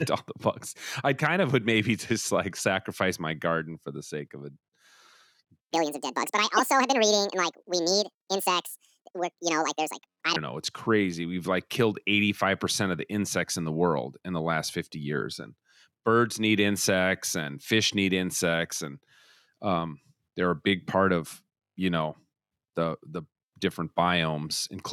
all the bugs. I kind of would maybe just like sacrifice my garden for the sake of a billions of dead bugs. But I also have been reading and like we need insects. We're, you know, like there's like, I don't know, it's crazy. We've like killed 85% of the insects in the world in the last 50 years. And birds need insects and fish need insects. And um, they're a big part of you know the the different biomes, including